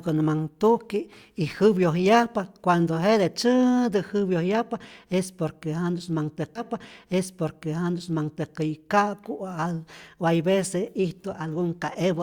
nä manh tuki y jäwyojyajpa cuando jete tzyääätä jäwyojyajpa es por que jan nä manh täjkäyi ka'ku', al o hay vece ijtu algun ka'epä